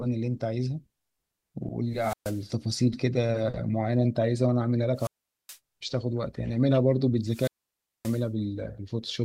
اللي انت عايزها وقول لي التفاصيل كده معينه انت عايزها وانا اعملها لك مش تاخد وقت يعني نعملها برضو بالذكاء بال- بالفوتوشوب